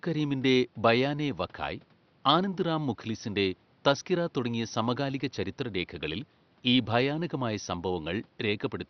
കരീമിൻ്റെ ബയാനെ വഖായ്, ആനന്ദ് റാം മുഖ്ലിസിന്റെ തസ്കിറ തുടങ്ങിയ സമകാലിക ചരിത്രരേഖകളിൽ ഈ ഭയാനകമായ സംഭവങ്ങൾ രേഖപ്പെടുത്തിയിട്ടുണ്ട്.